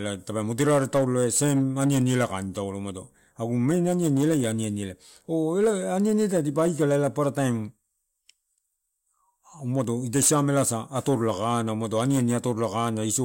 la lago moderare taule same aniani eh kai ani taulo umado agu main aniani aniani ia ela ia elai. Oh elai ia aniani eh tadipa aikala umado ida siamela atorola kai ana umado amani atorola kai ana umado isoguai